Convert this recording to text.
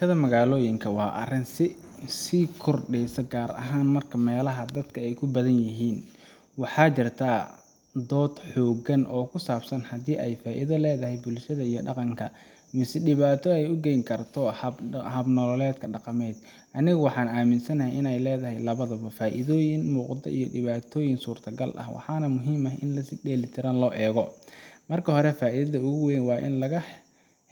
magaalooyinka waa arrin sii kordhaysa gaar ahaan meelaha dadka ku badan yihiin, waxaana jirta dood xoogan oo ku saabsan haddii ay faa’iido u leedahay bulshada iyo dhaqanka, mise ay dhibaato u gayn karto hab-nololeedkii dhaqameed. Anigu waxaan aaminsanahay in ay leedahay labadaba – faa’iidooyin muuqda iyo dhibaatooyin suurtagal ah, waxaana muhiim ah in si dheellitiran loo eego. Marka hore, faa’iidada ugu weyn ee laga